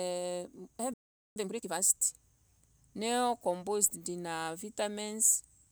heavy breakfast niyo composed na vitamins